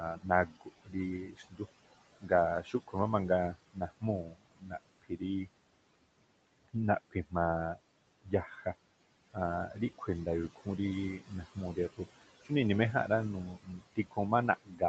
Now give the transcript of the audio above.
nagu̱ꞌ rí xndú. Ngaa̱ xúꞌkhu̱ má mangaa najmúu̱ naꞌphi ríí, naꞌphi jma̱a yaja a̱a̱nꞌ ríꞌkhui̱ nda̱yo̱o̱ ikhúún ríí najmúu̱ rí arúu̱. Xúnii ini̱ méjáa̱nꞌ rá, nuuꞌ tikhuun má naꞌga̱a̱ ú